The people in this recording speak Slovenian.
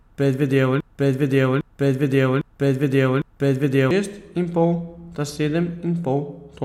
Predvidevali šest in pol ter sedem in pol